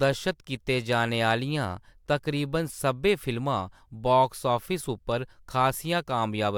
प्रदर्शत कीते जाने आह्‌‌‌लियां तकरीबन सब्भै फिल्मां बाक्स आफिस उप्पर खासियां कामयाब